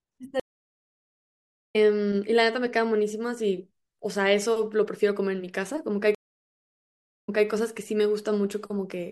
estaría Em, y la neta me quedan buenísimas y, o sea, eso lo prefiero comer en mi casa. Como que hay cosas que sí me gustan mucho como que